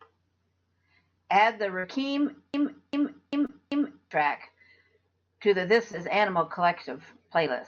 Add the Rakim track to the This Is Animal Collective playlist.